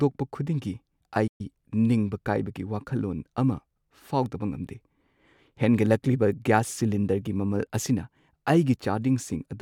ꯍꯥꯡꯗꯣꯛꯄ ꯈꯨꯗꯤꯡꯒꯤ, ꯑꯩ ꯅꯤꯡꯕ ꯀꯥꯏꯕꯒꯤ ꯋꯥꯈꯜꯂꯣꯟ ꯑꯃ ꯐꯥꯎꯗꯕ ꯉꯝꯗꯦ꯫ ꯍꯦꯟꯒꯠꯂꯛꯂꯤꯕ ꯒ꯭ꯌꯥꯁ ꯁꯤꯂꯤꯟꯗꯔꯒꯤ ꯃꯃꯜ ꯑꯁꯤꯅ ꯑꯩꯒꯤ ꯆꯥꯗꯤꯡꯁꯤꯡ ꯑꯗꯨ